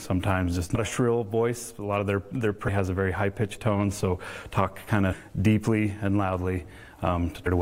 sometimes just a shrill voice a lot of their their prey has a very high pitched tone so talk kind of deeply and loudly um, to it